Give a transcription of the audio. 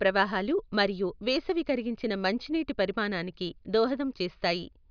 ప్రవాహాలు మరియు వేసవి కరిగించిన మంచు నీటి పరిమాణానికి దోహదం చేస్తాయి.